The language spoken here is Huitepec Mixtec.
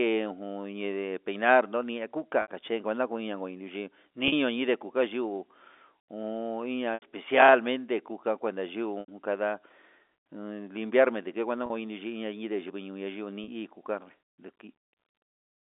ojon niyee peinar, donie kuka kachendo kunia kuña koinduu ye'e, nindo kuñe kukanyuu hon iña'a especial mende kuka kunda yuu unkada limpiarme deke nguena kondi iyii ndiña nyide kuche ñonda i iir kukada ndikii.